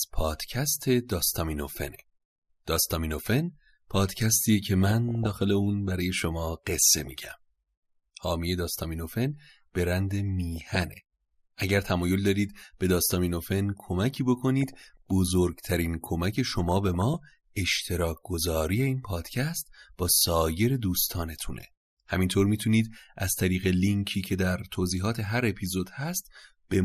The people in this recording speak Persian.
پادکست داستامینوفنه داستامینوفن پادکستی که من داخل اون برای شما قصه میگم حامی داستامینوفن برند میهنه اگر تمایل دارید به داستامینوفن کمکی بکنید بزرگترین کمک شما به ما اشتراک گذاری این پادکست با سایر دوستانتونه همینطور میتونید از طریق لینکی که در توضیحات هر اپیزود هست به